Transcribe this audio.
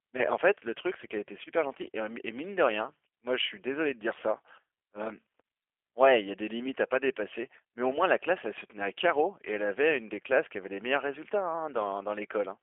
Mais en fait, le truc, c'est qu'elle était super gentille. Et, euh, et mine de rien, moi, je suis désolé de dire ça. Euh, Ouais, il y a des limites à pas dépasser, mais au moins la classe, elle se tenait à carreau et elle avait une des classes qui avait les meilleurs résultats hein, dans, dans l'école. hein.